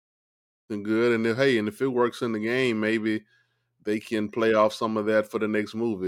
start of something good. And if, hey, and if it works in the game, maybe they can play off some of that for the next movie